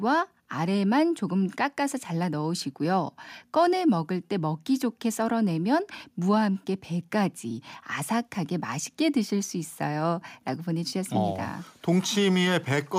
아래만 조금 깎아서 잘라 넣으시고요. 꺼내 먹을 때 먹기 좋게 썰어내면 무와 함께 배까지 아삭하게 맛있게 드실 수 있어요. 라고 보내주셨습니다. 어, 동치미에 배